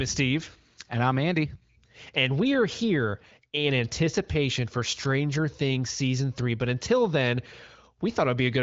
is Steve. And I'm Andy. And we are here in anticipation for Stranger Things Season 3. But until then, we thought it would be a good